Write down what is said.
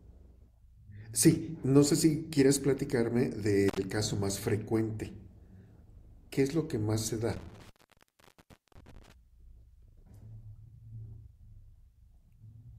Sí, no sé si quieres platicarme del caso más frecuente, ¿qué es lo que más se da?